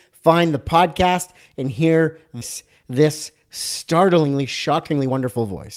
find the podcast and hear voice, this startlingly, shockingly wonderful voice.